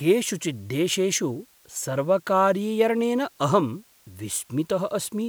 केषुचित् देशेषु सर्वकारीयर्णेन अहं विस्मितः अस्मि।